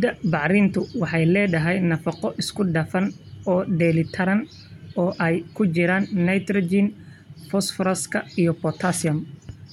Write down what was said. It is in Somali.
bacrintu waxay leedahay nafaqo isku dhafan oo dheellitiran, oo ay ku jiraan nitrogen, fosfooraska, iyo potassium.